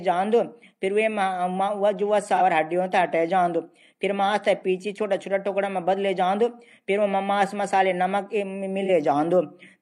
जांदू फिर वैमा वसा हड्डियों थै हटै जांदू फिर मास छुटा छुटा टुकडा करें जांदू फिर वे मसाला डले जांदा